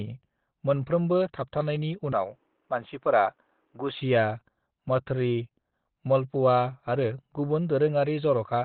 मोनफ्रोमबो थाबथानायनि उनाव, मानसिफोरा गुझिया, मठरी, मालपुआ आरो गुबुन दोरोङारि जरखा